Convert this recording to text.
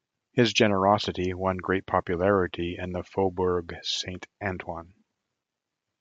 His generosity won great popularity in the Faubourg Saint Antoine.